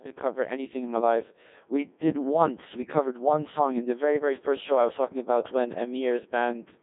to cover anything in my life. We did once. We covered one song in the very, very first show I was talking about when Amir's band